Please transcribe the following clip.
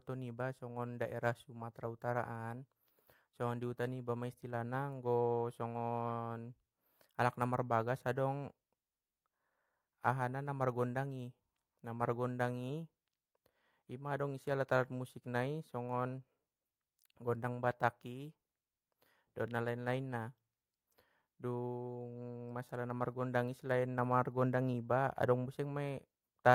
niba songon daerah sumatra utara an songon di huta niba ma istilahna anggo songon alak na marbagas adong ahana na margondang i?, na margondangi ima adong isi alat alat musik nai songon, gondang batak i dot na lain lain na, dung masalah na margondang i selain namargondangiba, adong muse mei